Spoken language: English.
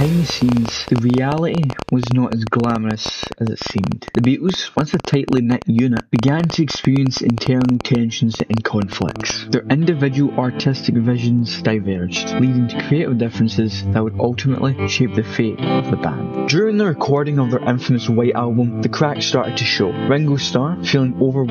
Behind the scenes, the reality was not as glamorous as it seemed. The Beatles, once a tightly knit unit, began to experience internal tensions and conflicts. Their individual artistic visions diverged, leading to creative differences that would ultimately ultimately shaped the fate of the band. During the recording of their infamous White Album, the cracks started to show. Ringo Starr, feeling